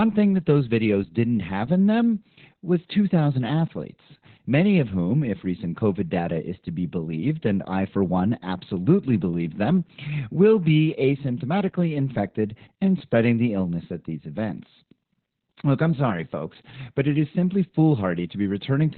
one thing that those videos didn't have in them was 2,000 athletes, many of whom, if recent COVID data is to be believed, and I for one absolutely believe them, will be asymptomatically infected and spreading the illness at these events. Look, I'm sorry, folks, but it is simply foolhardy to be returning to